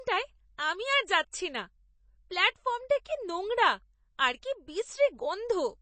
আমি আর যাচ্ছি না। প্ল্যাটফর্মটা কি নোংরা, আর কি বিশ্রী গন্ধ!